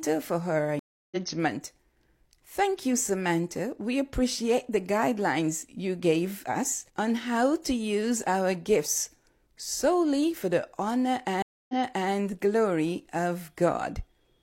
for her encouragement Thank you, Samantha. We appreciate the guidelines you gave us on how to use our gifts solely for the honor and glory of God.